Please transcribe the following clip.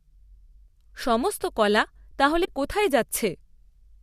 সমস্ত কলা তাহলে কোথায় যাচ্ছে?